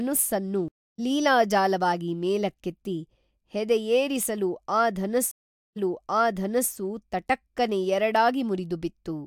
ಧನುಸ್ಸನ್ನು ಲೀಲಾಜಾಲವಾಗಿ ಮೇಲಕ್ಕೇತ್ತಿ ಹೆದೆಯೇರಿಸಲು ಆ ಧನುಸ್ಸು ತಟಕ್ಕನೆ ಎರಡಾಗಿ ಮುರಿದು ಬಿತ್ತು